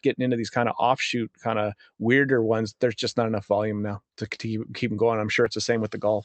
getting into these kind of offshoot kind of weirder ones, there's just not enough volume now to keep, keep them going. I'm sure it's the same with the golf.